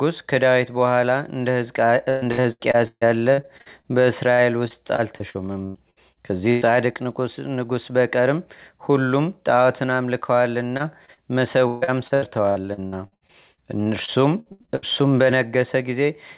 ንጉሥ ከዳዊት በኋላ እንደ ሕዝቅያስ ያለ በእስራኤል ውስጥ አልተሾመም። ከዚህ ጻድቅ ንጉሥ በቀርም ሁሉም ጣዖትን አምልከዋልና መሰዊያም ሰርተዋልና እርሱም በነገሰ ጊዜ